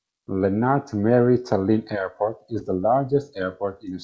Lennart Meri Tallinn Airport is the largest airport in